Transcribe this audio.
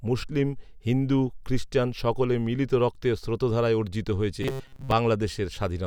মুসলিম, হিন্দু, খৃস্টান সকলের মিলিত রক্তের স্রোতধারায় অর্জিত হয়েছে বাংলাদেশের স্বাধীনতা